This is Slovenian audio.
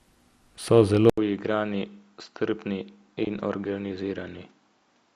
So zelo uigrani, strpni in organizirani.